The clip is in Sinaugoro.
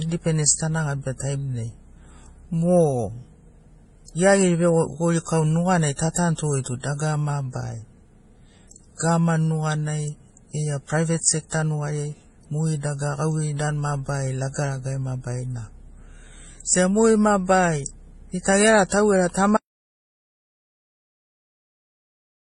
indipendens tana gabia taimnai mo ia geri vegorikau nuganai ta tanto goi tu dagara mabarari gavaman nuganai eia praivet secta nugariai mogeri dagara gauvei dan mabarari lagalagari mabarari namo se mogeri mabarari ita gera tau gera tama